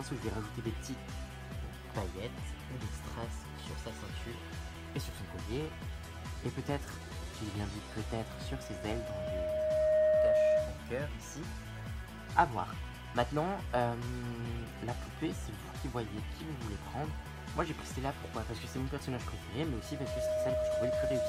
où je vais rajouter des petites paillettes ou des strass sur sa ceinture et sur son collier. Et peut-être, j'ai bien dit peut-être, sur ses ailes dans le cache en cœur ici. À voir. Maintenant, euh, la poupée, c'est vous qui voyez qui vous voulez prendre. Moi j'ai pris celle-là pourquoi Parce que c'est mon personnage préféré, mais aussi parce que c'est celle que je trouvais le plus réussie.